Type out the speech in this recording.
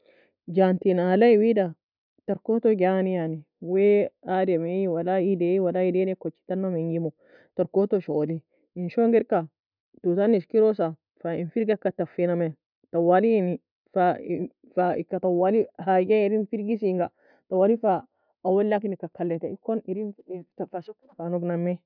Ganti اله tarkoto ganei yani, Wae ademi ولا Eide ولا Edian kochi tana mengimo, Tarkoto shogoli en shongir ka toue tana eskirosa fa en firgika taffei nami twali en fa fa eka twali حاجة ern firgisenga twali fa اول laken eka kalatae ekon fa sokeda fa nog nami